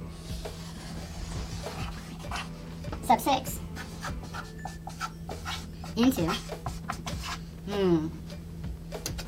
Sub 6. Into. Hmm. Let's